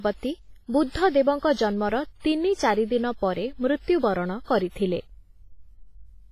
ମାୟାବତୀ ବୁଦ୍ଧଦେବଙ୍କ ଜନ୍ମର ତିନି - ଚାରି ଦିନ ପରେ ମୃତ୍ୟୁବରଣ କରିଥିଲେ ।